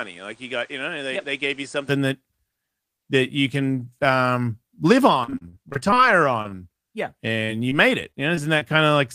money like you got you know they, yep. they gave you something that that you can um, live on retire on yeah. And you made it. You know, isn't that kind of like